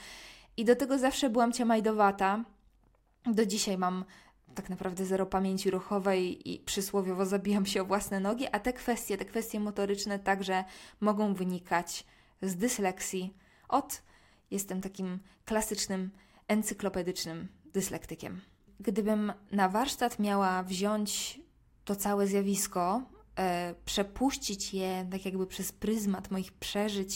I do tego zawsze byłam ciemajdowata. Do dzisiaj mam tak naprawdę zero pamięci ruchowej i przysłowiowo zabijam się o własne nogi, a te kwestie, te kwestie motoryczne także mogą wynikać z dysleksji. Od jestem takim klasycznym, encyklopedycznym dyslektykiem gdybym na warsztat miała wziąć to całe zjawisko, e, przepuścić je tak jakby przez pryzmat moich przeżyć